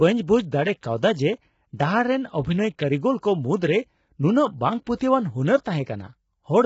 ᱵᱟᱹᱧ ᱵᱩᱡᱷ ᱫᱟᱲᱮ ᱠᱟᱣᱫᱟ ᱡᱮ ᱰᱟᱦᱟᱨ ᱨᱮᱱ ᱚᱵᱷᱤᱱᱚᱭ ᱠᱟᱹᱨᱤᱜᱚᱞ ᱠᱚ ᱢᱩᱫᱽᱨᱮ ᱱᱩᱱᱟᱹᱜ ᱵᱟᱝ ᱯᱟᱹᱛᱭᱟᱹᱣᱟᱱ ᱦᱩᱱᱟᱹᱨ ᱛᱟᱦᱮᱸ ᱠᱟᱱᱟ᱾ (ᱦᱚᱲ